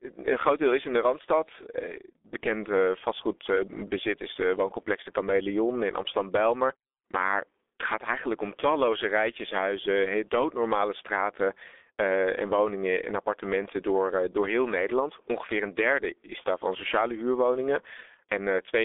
Een groot deel is in de Randstad. Eh, bekend eh, vastgoedbezit is de wooncomplex de Chameleon in Amsterdam-Bijlmer. Maar het gaat eigenlijk om talloze rijtjeshuizen, doodnormale straten eh, en woningen en appartementen door, door heel Nederland. Ongeveer een derde is daarvan sociale huurwoningen. En twee